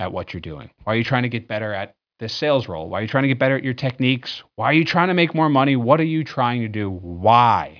at what you're doing? Why are you trying to get better at this sales role? Why are you trying to get better at your techniques? Why are you trying to make more money? What are you trying to do? Why?